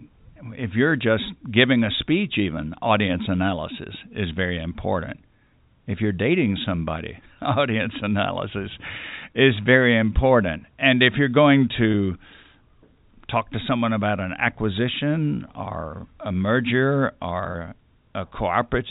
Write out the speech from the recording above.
if you're just giving a speech, even audience analysis is very important. If you're dating somebody, audience analysis is very important. And if you're going to talk to someone about an acquisition or a merger or a cooperative